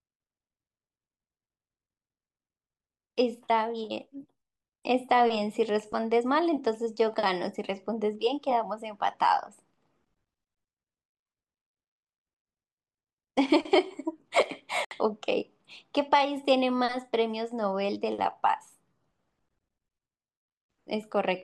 Está bien, está bien. Si respondes mal, entonces yo gano. Si respondes bien, quedamos empatados. Ok. ¿Qué país tiene más premios Nobel de la Paz? Es correcto.